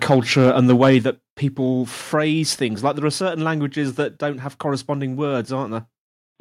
culture and the way that people phrase things. Like, there are certain languages that don't have corresponding words, aren't there?